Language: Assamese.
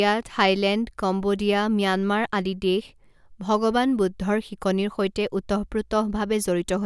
থাইলেণ্ড, কম্বোডিয়া, ম্যানমাৰ আদি দেশ ভগবান বুদ্ধৰ শিকনিৰ সৈতে ওতঃপ্ৰোতঃভাৱে জড়িত